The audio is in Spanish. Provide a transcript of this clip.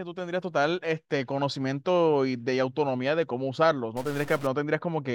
tú tendrías total este, conocimiento y, de, y autonomía de cómo usarlos. No tendrías que, no tendrías como